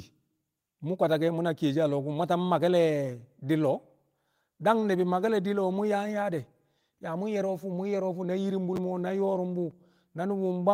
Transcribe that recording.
mu̱ kwatakẹ mu̱na kiyeshii a lo̱o̱ ku̱m mwata mma ke̱l le̱ di lo̱o̱. Dang ni̱bi̱ maake̱l di lo̱o̱ mu̱ yaa yaa de̱ yaa mu̱ ye̱r ro fu mu̱ ye̱r ro̱ fu na yi̱ri̱mbu̱l mo̱ na yọo̱ru̱mbu̱ na ni̱bi̱ bwang